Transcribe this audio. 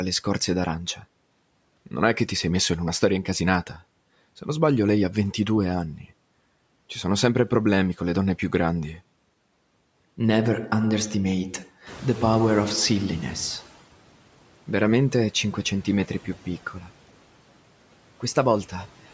le scorze d'arancia. Non è che ti sei messo in una storia incasinata. Se non sbaglio lei ha 22 anni. Ci sono sempre problemi con le donne più grandi. Never underestimate the power of silliness. Veramente 5 centimetri più piccola, questa volta